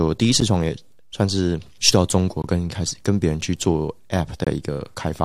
就第一次创业，算是去到中国，跟开始跟别人去做 app 的一个开发。